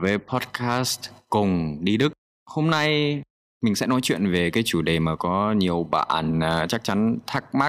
với podcast cùng đi Đức. Hôm nay mình sẽ nói chuyện về cái chủ đề mà có nhiều bạn à, chắc chắn thắc mắc